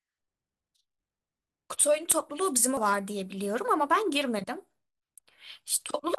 Kutu oyunu topluluğu bizim var diye biliyorum ama ben girmedim. İşte topluluk